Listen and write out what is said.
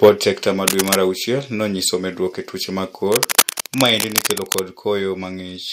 Lipod sekta ma dwe mar auchiel neonyiso medruok e tuoche mag kor. Maendi nikelo kod koyo mang'ich.